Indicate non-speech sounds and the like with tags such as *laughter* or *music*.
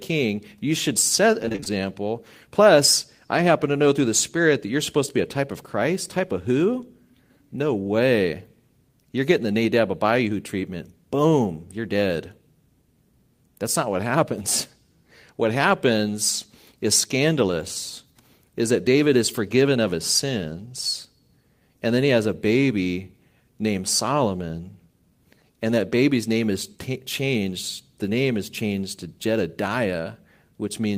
king. You should set an example. Plus, I happen to know through the Spirit that you're supposed to be a type of Christ. Type of who? No way. You're getting the Nadab Abihu treatment. Boom, you're dead. That's not what happens. *laughs* What happens is scandalous is that David is forgiven of his sins, and then he has a baby named Solomon, and that baby's name is t- changed. The name is changed to Jedidiah, which means